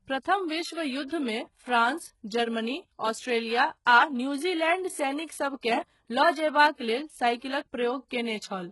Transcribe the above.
प्रथम विश्व युद्धमे फ्रांस, जर्मनी, ऑस्ट्रेलिया आ न्यूजीलैंड सैनिकसबकेँ लऽ जयबाक लेल साइकिलक प्रयोग कयने छल।